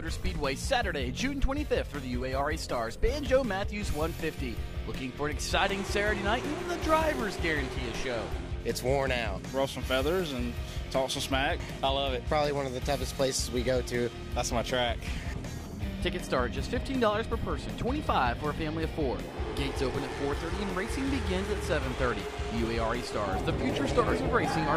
Speedway Saturday, June 25th for the UARA Stars Banjo Matthews 150. Looking for an exciting Saturday night even the Drivers Guarantee a show. It's worn out. Roll some feathers and talk some smack. I love it. Probably one of the toughest places we go to. That's my track. Tickets start just $15 per person, 25 dollars for a family of four. Gates open at 4.30 and racing begins at 7.30. UARA Stars, the future stars of racing are